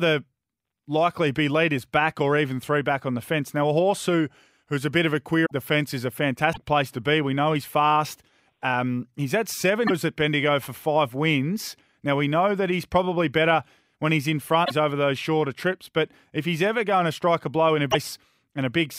either likely be leaders back or even three back on the fence. Now, a horse who who's a bit of a query the fence is a fantastic place to be. We know he's fast. Um, he's had seven goes at Bendigo for five wins. Now we know that he's probably better when he's in front, he's over those shorter trips. But if he's ever going to strike a blow in a race and a big